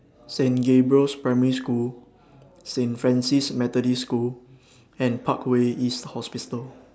Saint Gabriel's Primary School Saint Francis Methodist School and Parkway East